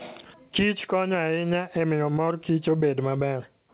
kichkonyo ahinya e miyo mor kich obed maber.